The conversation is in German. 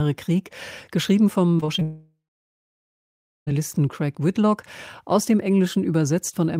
Krieg, geschrieben vom Washington Journalisten Craig Whitlock, aus dem Englischen übersetzt von einem